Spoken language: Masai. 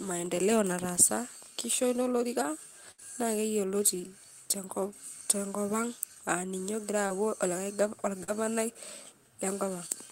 maendeleo nataasa , kisho ina olorika , naa keyioloti tenkop ang aa ninye ogira aaku orgavanai lenkop ang.